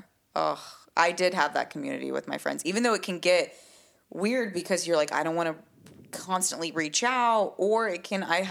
Oh, I did have that community with my friends, even though it can get weird because you're like, I don't want to constantly reach out or it can I